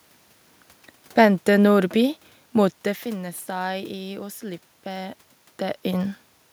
Bente Nordby måtte finne seg i å slippe det inn.